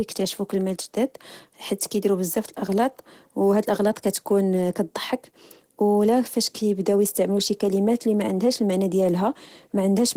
وكيكتاشفو كلمات جداد. حيث كديرو بزاف ديال الأغلاط وهاد الأغلاط كتكون كضحك، ولا فاش كبداو يستعملو شي كلمات لمعندهاش لمعنى ديالها، معندهاش